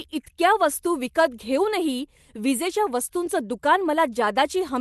इतक्या वस्तू विकत घेऊनही विजेच्या वस्तुंचं दुकान मला जादाची हमी